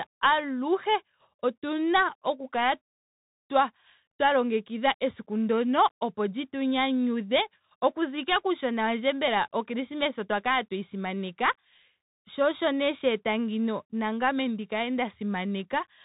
aluhe otuna oku kala twa- twa longekidha esiku ndyoka opo li tu nyanyudhe. Okuza ashike kuushona wandje mbela o krismesa otwa kala tweyi simaneka sho osho nee sha eta ngeyi nangame ndi kale nda simaneka